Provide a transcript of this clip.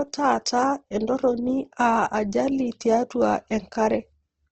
taataa entorroni aa ajali tiatua enkare